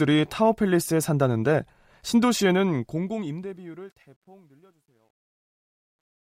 타워팰리스에 산다는데 신도시에는 공공임대 비율을 대폭 늘려주세요.